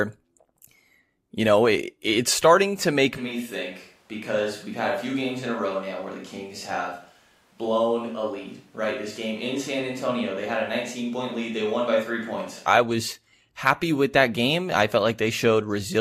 you know, it, it's starting to make me think because we've had a few games in a row now where the Kings have – blown a lead, right? This game in San Antonio, they had a 19 point lead. They won by three points. I was happy with that game. I felt like they showed